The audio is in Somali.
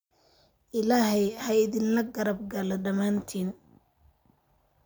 Ilaahay ha idinla garab galo dhammaantiin